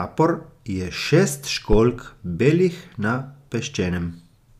prapor je šest školjk, belih na peščenem.